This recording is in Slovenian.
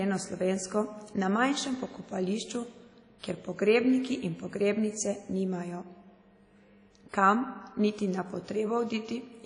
slovensko, na manjšem pokopališču, kjer pogrebniki in pogrebnice nimajo kam niti na potrebo oditi,